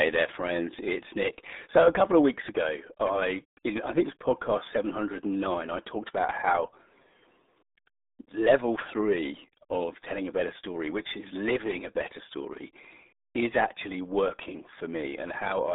there, friends. It's Nick. So a couple of weeks ago, I in, I think it was podcast 709. I talked about how level three of telling a better story, which is living a better story, is actually working for me, and how